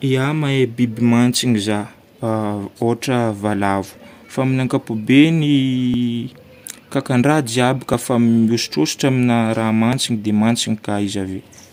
Ia. Mahay biby mantsina zaho. Ohatra valavo. Fa amin'ny ankapobeny kakan-draha jiaby koafa mihositrosotra amin'ny raha mantsiny dia mantsiny koa izy avy eo.